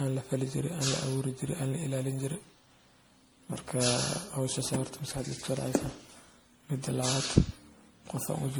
aan la falii jire, aan laa aburi jire , aan la ilalini jire .marka howshas aya marka hore maskaxdeyda kusodacday . Midi labaad qof aan